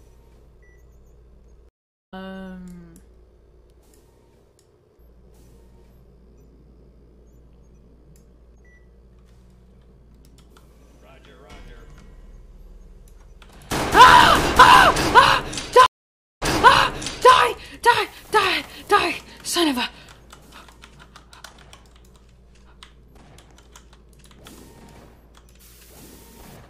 Um... Son of a...